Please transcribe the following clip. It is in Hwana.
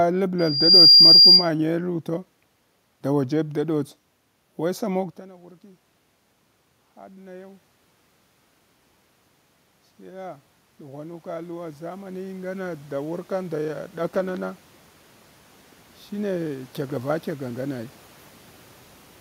labal da ɗots markum manye luto dawa jeb da ɗots weh samog tana wurki? Haɗ nayau seya ɗughwaruka lura ʒamani ngane da wurka nda ɗaka nana shine kyagavakyaga ngane ai.